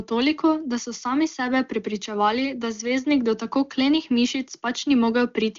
toliko, da so sami sebe prepričevali, da zvezdnik do tako klenih mišic pač ni mogel priti